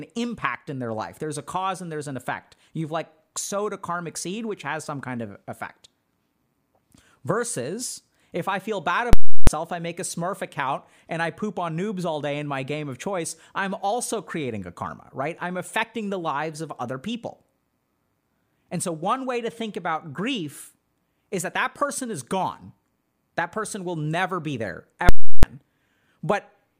impact in their life. There's a cause and there's an effect. You've like sowed a karmic seed which has some kind of effect. Versus if I feel bad about myself, I make a Smurf account and I poop on noobs all day in my game of choice. I'm also creating a karma, right? I'm affecting the lives of other people. And so, one way to think about grief is that that person is gone. That person will never be there ever again. But